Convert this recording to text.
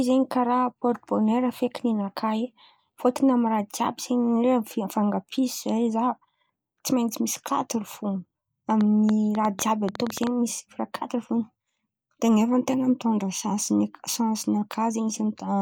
io zen̈y karàha pôrty bônera feky ninakà e! Fôtiny amy raha jiàby zen̈y ne mivanga piosy zay zaho tsy maintsy misy katira fo, amy raha jiàby ataoko zen̈y sifira katira fo de nefa ten̈a mitôndra sansin- sansinakà zen̈y,